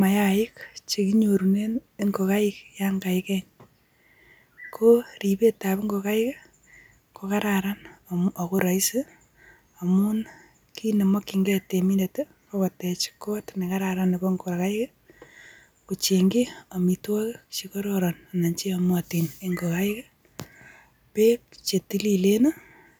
maiyaik chekinyorunen ingokai yon kaiken koo ribet tab ingokai koo kararan akoroisi amun kinemokinge teminde koo kotech kot nekararan nebo ingokai, kochengi omitwoki chekororon anan cheomotin ingokai ii beek chetililen